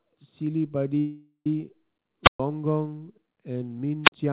Cili Padi Gong Gong and Min